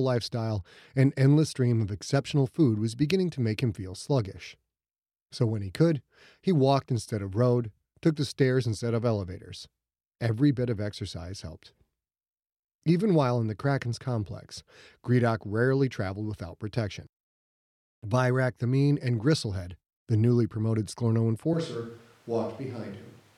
lifestyle and endless stream of exceptional food was beginning to make him feel sluggish. So when he could, he walked instead of rode, took the stairs instead of elevators. Every bit of exercise helped. Even while in the Kraken's complex, Greedock rarely traveled without protection. Virak the Mean and Gristlehead the newly promoted Sklorno enforcer walked behind him.